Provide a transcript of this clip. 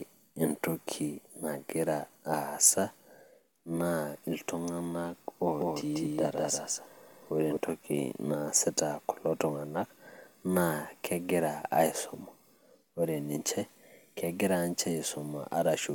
entoki nagira aasa naa iltuganak ootii darasa, ore entoki naasita kulo tunganak naa kegira aisuma, ore ninche kegira ninche aisuma ashu